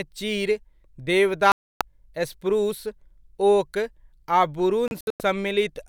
चीड़, देवदार, spruce, oak आ बुरुंश सम्मिलित